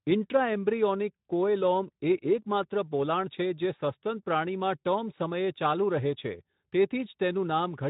intraembryonic coelom એ એકમાત્ર પોલાણ છે જે સસ્તન પ્રાણીમાં ટર્મ સમયે ચાલુ રહે છે, તેથી જ તેનું નામ